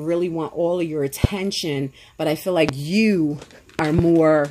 really want all of your attention, but I feel like you are more